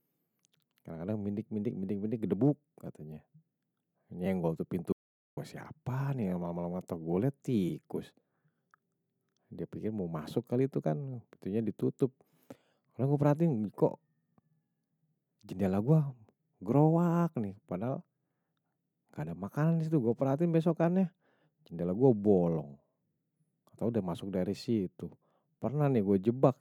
Terus kadang kadang mindik mindik gedebuk, katanya. Ini yang nyenggol pintu tahu gue siapa nih, malam-malam gue liat tikus. Dia pikir mau masuk kali itu kan, betulnya ditutup. Kalau gue perhatikan, kok jendela gue gerowak nih, padahal gak ada makanan di situ. Gue perhatikan besokannya jendela gue bolong. ga taunye die masuk dari situ, pernah nih gue jebak